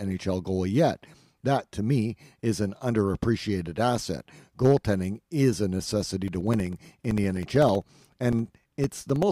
NHL goalie yet. That, to me, is an underappreciated asset. Goaltending is a necessity to winning in the NHL, and it's the most